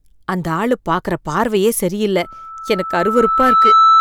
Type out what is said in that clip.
அந்த ஆளு பார்க்கற பார்வையே சரியில்ல, எனக்கு அருவருப்பா இருக்கு.